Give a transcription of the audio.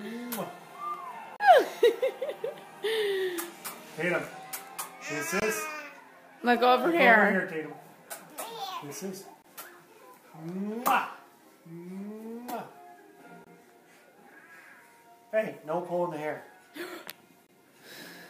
Tatum. This is. Look over Look here. Over here, Tatum. This is. Mwah. Mwah. Hey, no pulling the hair.